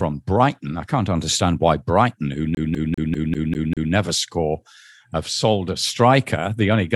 from Brighton. I can't understand why Brighton, who never score, have sold a striker, the only